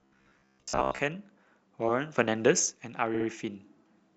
Zhou Can Warren Fernandez and Arifin